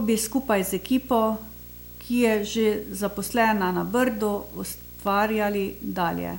bi skupaj z ekipo, ki je že zaposlena na Brdu, ustvarjali dalje.